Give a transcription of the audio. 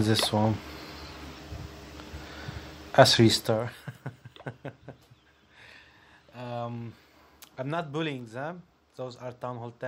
this one. A 3 star. um, I'm not bullying them those are town hall 10s